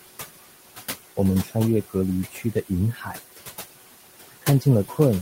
我们穿越隔离区的云海，看尽了困、